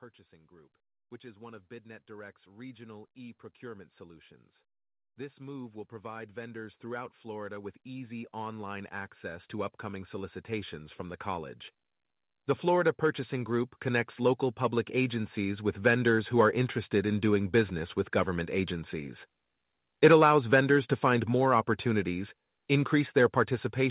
Purchasing Group, which is one of BidNet Direct's regional e-procurement solutions. This move will provide vendors throughout Florida with easy online access to upcoming solicitations from the college. The Florida Purchasing Group connects local public agencies with vendors who are interested in doing business with government agencies. It allows vendors to find more opportunities increase their participation,